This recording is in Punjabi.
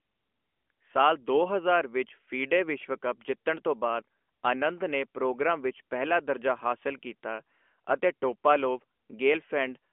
ਸਾਲ ਦੋ ਹਜ਼ਾਰ ਵਿੱਚ ਫੀਡੇ ਵਿਸ਼ਵ ਕੱਪ ਜਿੱਤਣ ਤੋਂ ਬਾਅਦ ਆਨੰਦ ਨੇ ਪ੍ਰੋਗਰਾਮ ਵਿੱਚ ਪਹਿਲਾ ਦਰਜਾ ਹਾਸਲ ਕੀਤਾ ਅਤੇ ਟੋਪਾਲੋਵ, ਗੇਲਫੈਂਡ